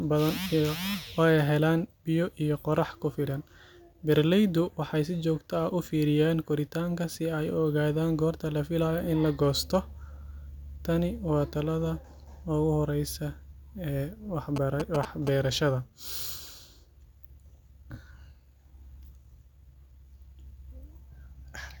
badanin oo ay helaan biyo iyo qorrax ku filan. Beeraleydu waxay si joogto ah u fiiriyaan koritaanka si ay u ogaadaan goorta la filayo in la goosto. Tani waa tallaabada hore ee wax beera.